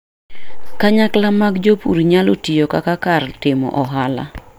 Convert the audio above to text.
Kanyakla mag jopur nyalo tiyo kaka kar timo ohala.